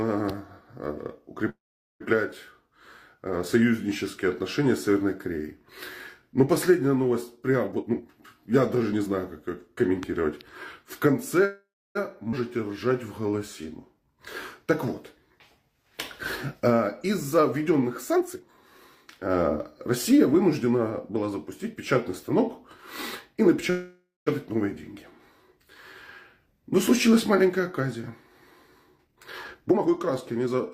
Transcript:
нужно э, укреплять э, союзнические отношения с Северной Кореей. Но последняя новость прям вот, ну, я даже не знаю, как, как комментировать. В конце можете ржать в голосину. Так вот, э, из-за введенных санкций Э, Россия вынуждена была запустить печатный станок и напечатать новые деньги. Но случилась маленькая оказия. Бумагу и краски они за,